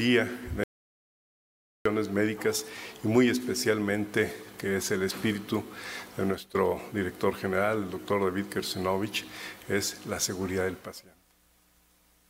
día instituciones médicas y muy especialmente que es el espíritu de nuestro director general, el doctor David Kersenovich, es la seguridad del paciente